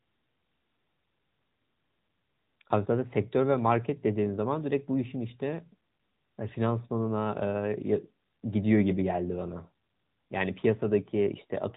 Abi zaten sektör ve market dediğin zaman direkt bu işin işte e, finansmanına e, ya- gidiyor gibi geldi bana. Yani piyasadaki işte